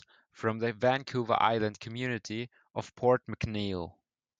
from the Vancouver Island community of Port McNeill.